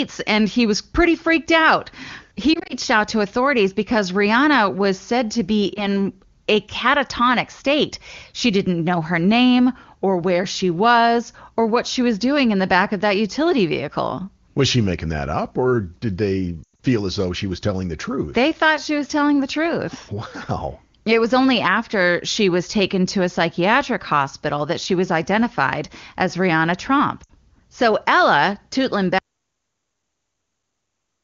and he was pretty freaked out. He reached out to authorities because Rihanna was said to be in a catatonic state. She didn't know her name or where she was or what she was doing in the back of that utility vehicle. Was she making that up or did they feel as though she was telling the truth? They thought she was telling the truth. Wow. It was only after she was taken to a psychiatric hospital that she was identified as Rihanna Tromp. So Ella, tootling